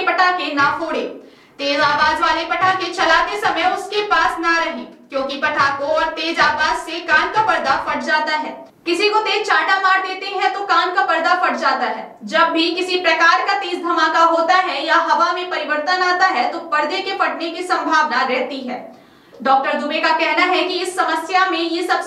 के पटाखे ना फोड़े तेज आवाज वाले पटाखे चलाते समय उसके पास ना रहे क्योंकि पटाखों और तेज आवाज से कान का पर्दा फट जाता है किसी को तेज चाटा मार देते हैं तो कान का पर्दा फट जाता है जब भी किसी प्रकार का तेज धमाका होता है या हवा में परिवर्तन आता है तो पर्दे के फटने की संभावना रहती है डॉक्टर दुबे का कहना है कि इस समस्या में ये सबसे